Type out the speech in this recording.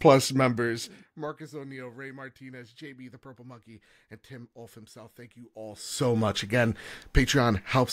Plus members, Marcus O'Neill, Ray Martinez, JB the Purple Monkey, and Tim Ulf himself, thank you all so much. Again, Patreon helps